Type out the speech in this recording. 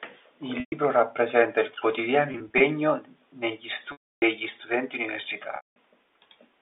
Il libro rappresenta il quotidiano impegno negli studi degli studenti universitari.